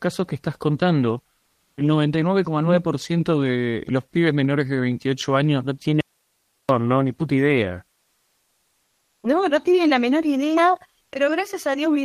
casos que estás contando, el 99,9% de los pibes menores de 28 años no tienen, perdón, no, ni puta idea. No, no tienen la menor idea, pero gracias a Dios, mira,